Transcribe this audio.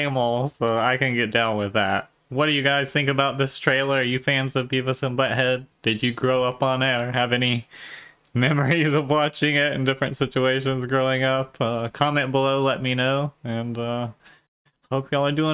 old, so I can get down with that what do you guys think about this trailer? Are you fans of Beavis and Butthead? Did you grow up on it or have any memories of watching it in different situations growing up? Uh, comment below, let me know, and uh, hope y'all are doing